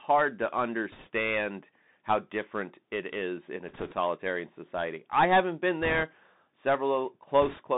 hard to understand how different it is in a totalitarian society. I haven't been there. Several close, close